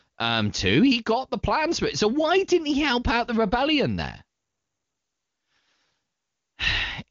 um, too. He got the plans for it. So why didn't he help out the rebellion there?